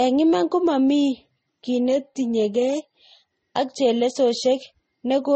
Eng iman komamii ginetinyegei ak chelesosyek ne